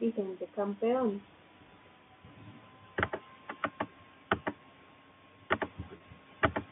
vigente campeón.